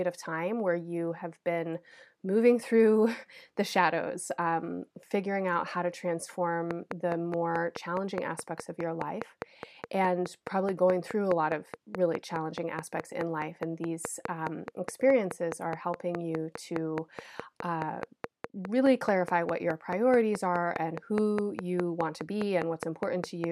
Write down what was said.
of time where you have been moving through the shadows, um, figuring out how to transform the more challenging aspects of your life and probably going through a lot of really challenging aspects in life. And these um, experiences are helping you to uh, really clarify what your priorities are and who you want to be and what's important to you